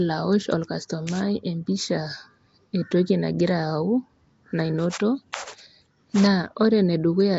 elo aosh olkastoomai empisha entoki nagira aau nainoto, naa ore ene dukuya